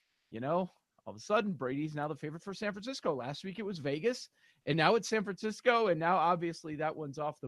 you know, all of a sudden Brady's now the favorite for San Francisco. Last week it was Vegas, and now it's San Francisco, and now obviously that one's off the